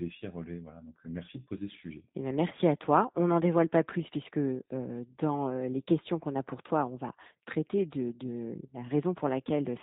défis à relever. Voilà, donc euh, merci de poser ce sujet. Eh ben, merci à toi. On n'en dévoile pas plus puisque euh, dans euh, les questions qu'on a pour toi, on va traiter de la raison pour laquelle c'est